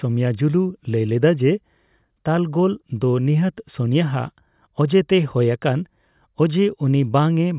ᱥᱳᱢᱟᱭᱟᱡᱩᱞᱩ ᱞᱟᱹᱭ ᱞᱮᱫᱟ ᱡᱮ ᱛᱟᱞᱜᱳᱞ ᱫᱚ ᱱᱤᱦᱟᱹᱛ ᱥᱳᱱᱤᱭᱟᱜ ᱚᱡᱮᱛᱮ ᱦᱳᱭ ᱟᱠᱟᱱᱟ ᱚᱡᱮ ᱩᱱᱤ ᱵᱟᱝᱼᱮ